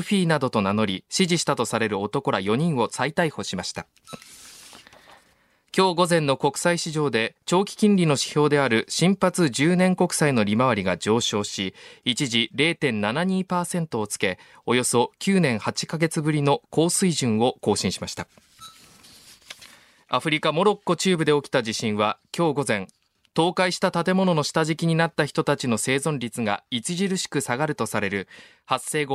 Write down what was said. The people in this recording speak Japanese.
フィなどと名乗り指示したとされる男ら4人を再逮捕しました。今日午前の国際市場で長期金利の指標である新発10年国債の利回りが上昇し、一時0.72%をつけ、およそ9年8ヶ月ぶりの高水準を更新しました。アフリカ・モロッコ中部で起きた地震は今日午前、倒壊した建物の下敷きになった人たちの生存率が著しく下がるとされる発生後